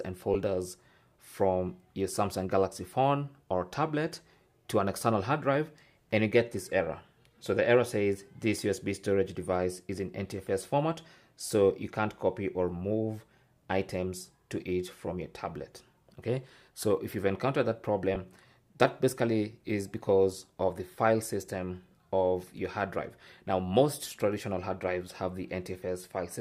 and folders from your Samsung Galaxy phone or tablet to an external hard drive and you get this error. So the error says this USB storage device is in NTFS format, so you can't copy or move items to it from your tablet. Okay, so if you've encountered that problem, that basically is because of the file system of your hard drive. Now, most traditional hard drives have the NTFS file